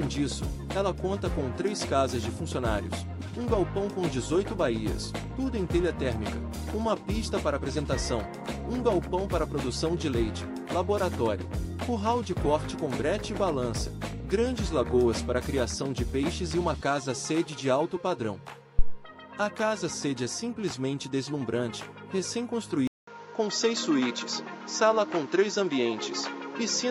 disso, ela conta com três casas de funcionários, um galpão com 18 baías, tudo em telha térmica, uma pista para apresentação, um galpão para produção de leite, laboratório, curral de corte com brete e balança, grandes lagoas para criação de peixes e uma casa-sede de alto padrão. A casa-sede é simplesmente deslumbrante, recém-construída, com seis suítes, sala com três ambientes, piscina